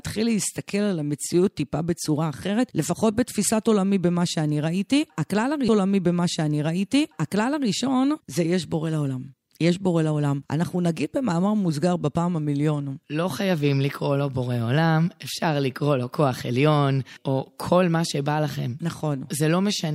להתחיל להסתכל על המציאות טיפה בצורה אחרת, לפחות בתפיסת עולמי במה שאני ראיתי. הכלל הראשון זה יש בורא לעולם. יש בורא לעולם. אנחנו נגיד במאמר מוסגר בפעם המיליון. לא חייבים לקרוא לו בורא עולם, אפשר לקרוא לו כוח עליון, או כל מה שבא לכם. נכון. זה לא משנה.